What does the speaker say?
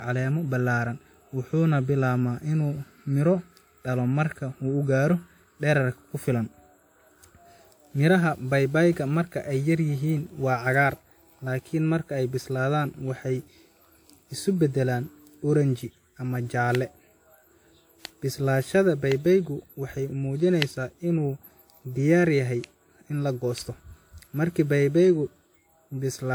caleemo ballaaran, wuxuuna bilaabaa inuu miro dhalo marka uu gaaro dhererka ku filan. Midhaha babaayga marka ay yaryihiin waa cagaar, laakiin marka ay bislaadaan waxay isu beddelaan oranji ama jaalle. Bislaanshaha babaaygu waxay muujinaysaa in uu diyaar u yahay in la goosto. Markii babaayga bislaado,